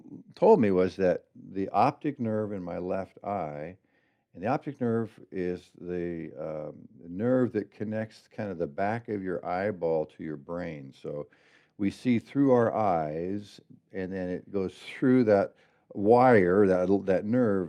told me was that the optic nerve in my left eye and the optic nerve is the um, nerve that connects kind of the back of your eyeball to your brain. So we see through our eyes, and then it goes through that wire, that, that nerve,